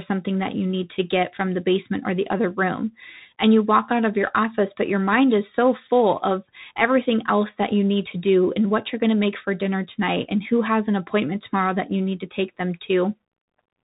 something that you need to get from the basement or the other room. And you walk out of your office, but your mind is so full of everything else that you need to do and what you're going to make for dinner tonight and who has an appointment tomorrow that you need to take them to